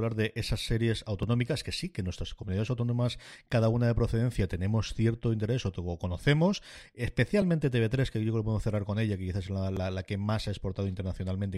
hablar de esas series autonómicas que sí, que nuestras comunidades autónomas, cada una de procedencia, tenemos cierto interés o conocemos, especialmente TV3, que yo creo que podemos cerrar con ella, que quizás es la, que más ha exportado internacionalmente,